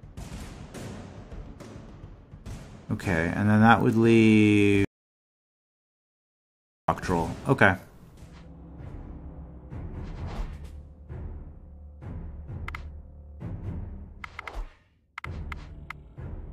Okay, and then that would leave rock troll. Okay.